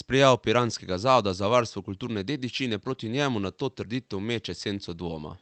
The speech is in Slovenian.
prijav piranskega zavoda za varstvo kulturne dediščine proti njemu na to trditev meče senco dvoma.